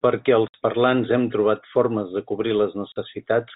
perquè els parlants hem trobat formes de cobrir les necessitats